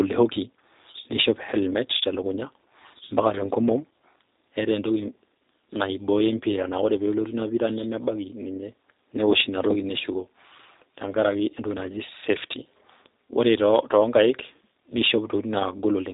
gooal e hockey, neishop helmet telukunya ompaka tenkomo eeta entoki naibooyo empira naa tenelotu empira nemebaiki ninye newosh ina toki neshuko tenkaraki entoki naji safety ore too nkaik neishop intokitin naangol oleng